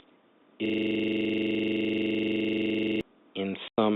It in some